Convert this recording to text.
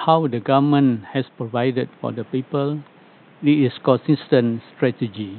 how the Government has provided for the people it is consistent strategy